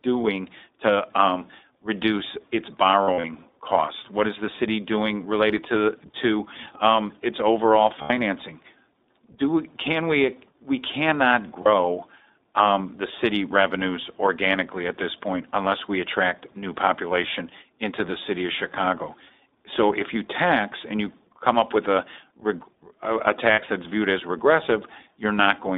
doing to um, reduce its borrowing cost? What is the city doing related to to um, its overall financing? Do we, can we we cannot grow um, the city revenues organically at this point unless we attract new population into the city of Chicago. So if you tax and you come up with a a tax that's viewed as regressive, you're not going